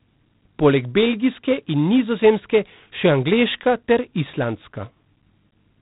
Poleg belgijske in nizozemske še angleška ter islandska.